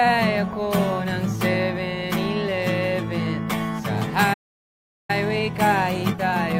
ako ng 7-Eleven Sa highway kahit tayo